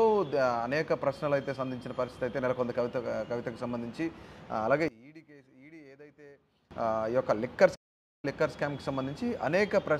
అనేక ప్రశ్నలు అయితే సంధించిన పరిస్థితి అయితే నెలకొంది కవిత కవితకు సంబంధించి అలాగే ఈడీ కేసు ఈడీ ఏదైతే ఈ యొక్క లిక్కర్ లిక్కర్ స్కామ్కి సంబంధించి అనేక